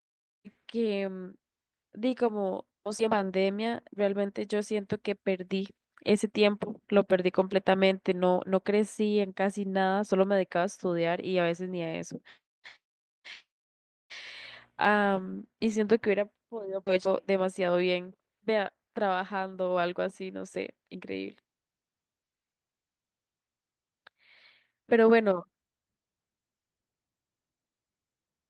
que, mm, di como, o sea, pandemia, realmente yo siento que perdí ese tiempo, lo perdí completamente, no, no crecí en casi nada, solo me dedicaba a estudiar y a veces ni a eso. Am, y siento que hubiera podido haber hecho demasiado bien, vea, trabajando o algo así, no sé, increíble. Pero bueno,